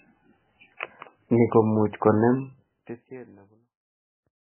Ni komuch konem tisiet nebunu